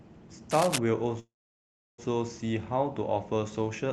staff will also see how to offer social